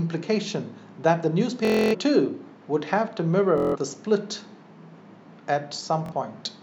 implication that the newspaper too would have to mirror the split at some point